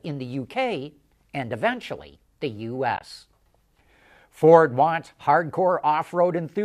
in the UK and eventually the US. Ford wants hardcore off road